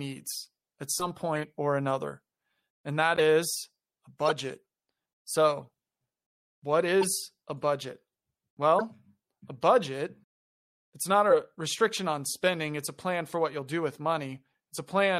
needs at some point or another, and that is a budget. So, what is a budget? Well, a budget, it's not a restriction on spending, it's a plan for what you'll do with money. It's a plan